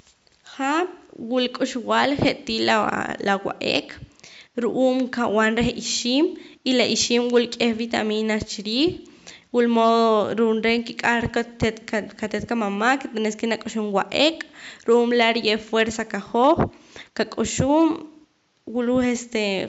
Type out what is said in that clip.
Han wulk'ux je'tii la la wa'ek ru'uum qawann reh ixiim y la ixiim wula k'eh vitaminas chiriij wul moodo ru'uum re' nkiq'ar qate't qate't qamama' ke nak'uxum wa'ek ru'uum laa' riye' fuerza qahoj qak'uxum wul je'tii